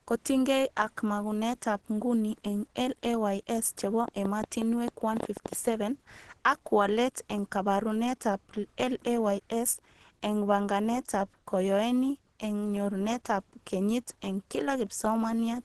kotingee ak mogunetab nguni eng LAYS chebo ematinwek 157,ak walet eng kabarunetab LAYS eng banganetab koyoeni eng nyorunetab kenyit eng kila kipsomaniat